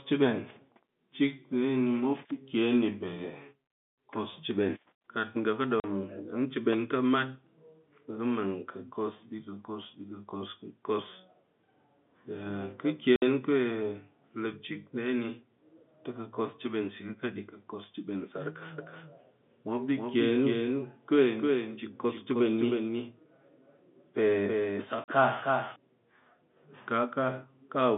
Chek nde ni mop di ken ni pe kos cheben, kat nga ki dom dang cheben ka mat be ki mang ka kos di, kos di be ken chek ni ti kos cheben sihi ka di kos cheben sar ka mop di ken chek nde ni mop di ken pe sak kaa kaa ka